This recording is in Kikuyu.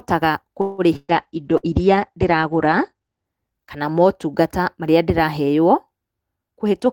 nĩhotaga kũrĩhĩra indo iria ndĩragũra, kana motungata marĩa ndĩraheo,